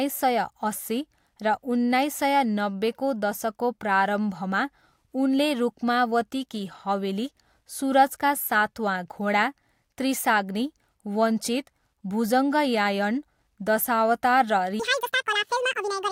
सय अस्सी र उन्नाइस सय नब्बेको दशकको प्रारम्भमा उनले रुक्मावती की हवेली, सुरज का सातवां घोडा, त्रिशाग्नी, वञ्चित, भुजङ्गयायण दशावतार र रिहाई जस्ता कला फिल्ममा अभिनय